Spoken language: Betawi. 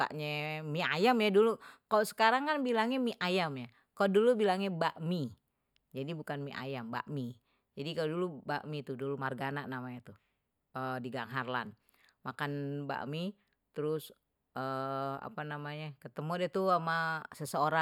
sukanya mie ayam ya dulu kalau sekarang kan bilangnya mie ayam ya kalau dulu bilangnya bakmi jadi bukan mie ayam bakmi jadi kalau dulu bakmi itu dulu margana namanye tu di gang harlan makan bakmi terus apa namanya ketemu deh tuh sama seseorang